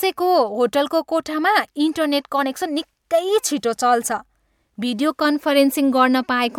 बसेको होटलको कोठामा इन्टरनेट कनेक्सन निकै छिटो चल्छ। भिडियो कन्फरेन्सिङ गर्न पाएकोमा